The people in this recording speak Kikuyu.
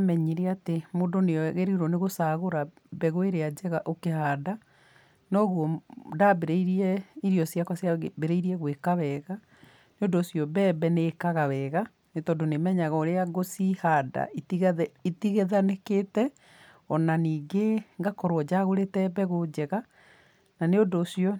ndamenyire atĩ mũndũ nĩagĩrĩirwo nĩ gũcagũra mbegũ ĩrĩa njega ũkĩhanda, noguo ndaambĩrĩirie, irio ciakwa ciambĩrĩirie gwĩka wega. Nĩũndũ ũcio mbembe nĩ ĩkaga wega, nĩ tondũ nĩ menyaga ũrĩa ngũciihanda itigĩthanĩkĩte. O na ningĩ ngakorwo njagũrĩte mbegũ njega, na nĩũndũ ũcio,